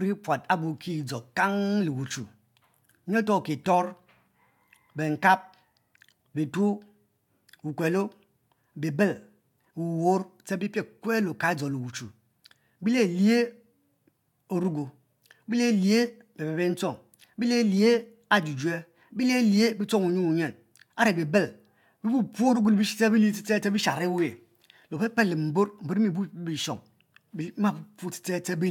wari puat abu wuki dzo kan le wuchu nyin areto benkap kitor bituo wukuelo bibel wawuor ste bi pie kue le oku edzo le wuchu bilie lie ozugu belieh e, ajujue belie lie bemuor entchong belie lie bitchong wuwyin wuyin are bible bipuopuo omgu ete ete ete besharo ewa ea opelpel mob le libishong bipupu ebiete